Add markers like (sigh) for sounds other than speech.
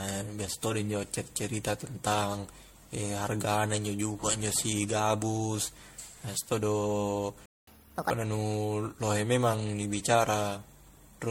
(hesitation) biasa todo injo accari-carita tentang (hesitation) harga na injo juku' a injo si gabus biasa todo' pokokna nu lohe memang ni bicara rung